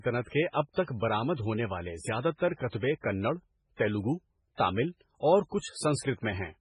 سلطنت کے اب تک برآمد ہونے والے زیادہ تر کتبے کنڑ، تیلگو، تامل، اور کچھ سنسکرت میں ہیں۔